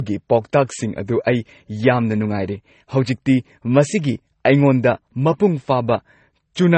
ꯄꯥꯎꯇꯥꯛꯁꯤꯡ ꯑꯗꯨ ꯑꯩ ꯌꯥꯝꯅ ꯅꯨꯡꯉꯥꯏꯔꯦ꯫ ꯍꯧꯖꯤꯛꯇꯤ ꯃꯁꯤꯒꯤ ꯑꯩꯉꯣꯟꯗ ꯃꯄꯨꯡꯐꯥꯕ